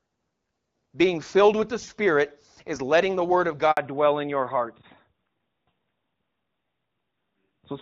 Being filled with the Spirit is letting the Word of God dwell in your hearts. So let's